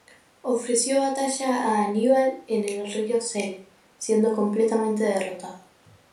Ofreció batalla a Aníbal en el río Sele, siendo completamente derrotado.